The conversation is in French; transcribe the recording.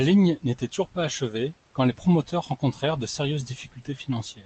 ligne n'était toujours pas achevée quand les promoteurs rencontrèrent de sérieuses difficultés financières.